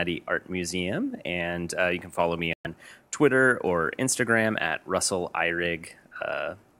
Art Museum, and uh, you can follow me on Twitter or Instagram at Russell Ihrig uh,